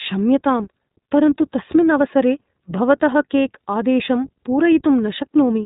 क्षम्यताम्, परन्तु तस्मिन् अवसरे भवतः केक् आदेशं पूरयितुं न शक्नोमि।